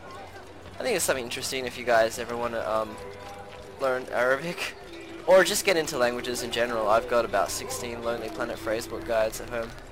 I think it's something interesting if you guys ever want to um, learn Arabic or just get into languages in general. I've got about 16 Lonely Planet phrasebook guides at home,